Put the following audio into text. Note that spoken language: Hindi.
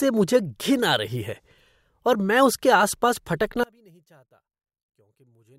मुझे घिन आ रही है और मैं उसके आस पास फटकना भी नहीं चाहता क्योंकि मुझे